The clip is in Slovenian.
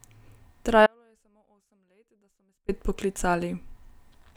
Trajalo spet poklicali.